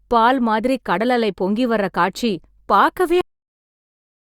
பால் மாதிரி கடல் அலை பொங்கி வற காட்சி பார்க்கவே